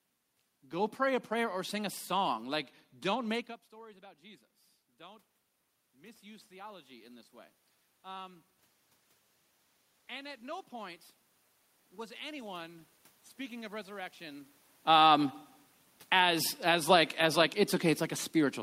go pray a prayer or sing a song. Like, don't make up stories about Jesus. Don't misuse theology in this way. Um, and at no point was anyone speaking of resurrection um, as, as, like, as like, it's okay, it's like a spiritual